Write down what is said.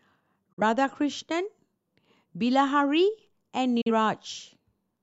Radhakrishnan Bilahari and Niraj